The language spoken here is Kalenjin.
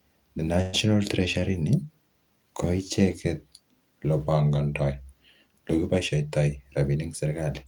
Ne National Treasury ni, ko icheket le pangandoi, ole kiboisoitoi rabinik ing serikali